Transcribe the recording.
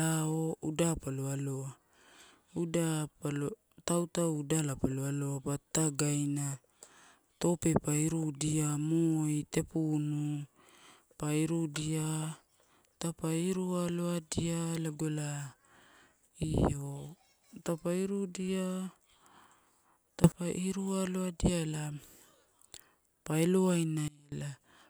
lao uda palo aloa, uda palo tautau udala palo aloa pa tatagaina. Tope pa irudia, moi, tepunu pa irudia, taupe irualoadia lago la io, taupe irudia, taupa irualoadia ela pa eloaina ela.